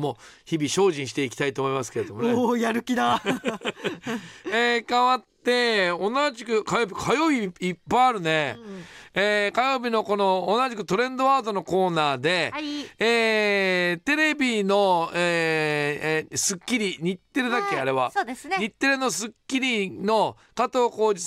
も日々精進していきたいと思いますけれどもねおやる気だ、えー、変わって同じく火曜日火曜日いっぱいあるね、うんえー、火曜日のこの同じくトレンドワードのコーナーで、はい、えー、テレビの、えーえー、スッキリ日テレだっけ、あれはそうです、ね、日テレのスッキリの加藤浩次